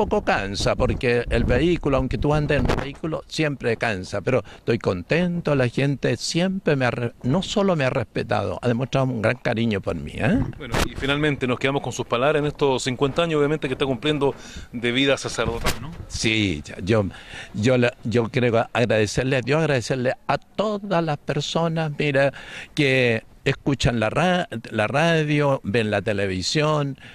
poco cansa, porque el vehículo, aunque tú andes en el vehículo, siempre cansa, pero estoy contento, la gente siempre me ha, no solo me ha respetado, ha demostrado un gran cariño por mí. ¿eh? Bueno, y finalmente nos quedamos con sus palabras en estos 50 años, obviamente, que está cumpliendo de vida sacerdotal, ¿no? Sí, yo, yo, yo creo agradecerle a Dios, agradecerle a todas las personas, mira, que escuchan la, la radio, ven la televisión,